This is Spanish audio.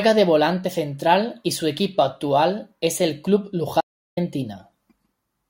de volante central y su equipo actual es el Club Luján Argentina.